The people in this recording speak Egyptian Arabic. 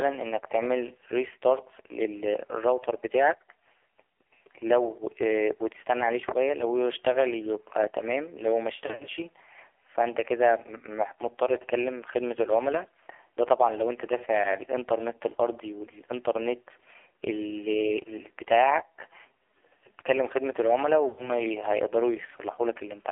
إنك تعمل ري ستارت للراوتر بتاعك لو وتستنى عليه شوية لو أشتغل يبقى تمام لو مشتغلش فا أنت كده مضطر تكلم خدمة العملا ده طبعا لو أنت دافع الإنترنت الأرضي والأنترنت ال ـ ال ـ بتاعك كلم خدمة العملا وهما هيقدروا يصلحولك اللي أنت